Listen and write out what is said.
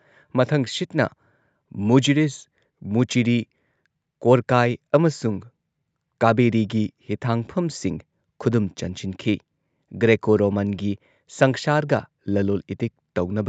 ꯃꯊꯪꯁꯤꯠꯅ ꯃꯨꯖꯤꯔꯤꯁ ꯃꯨꯆꯤꯔꯤ, ꯀꯣꯔꯀꯥꯏ ꯑꯃꯁꯨꯡ ꯀꯥꯚꯦꯔꯤꯒꯤ ꯍꯤꯊꯥꯡꯐꯝꯁꯤꯡ ꯈꯨꯗꯨꯝ ꯆꯟꯁꯤꯟꯈꯤ ꯒ꯭ꯔꯦꯀꯣ ꯔꯣꯃꯥꯟꯒꯤ ꯁꯪꯁꯥꯔꯒ ꯂꯂꯣꯜ ꯏꯇꯤꯛ